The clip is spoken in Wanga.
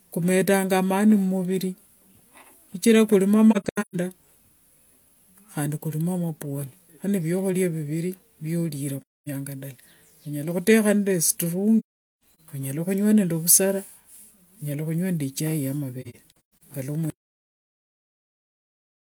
kumetanga amani mumuviri, shichira kulimo makanda handi kulimo mapwoni, yani vwakhulia viviri violiliremo inyanga ndala. Onyala khutekha nende strungi, onyala khulia nende vusera, onyala khungua nende ichai yamavere ngalamwene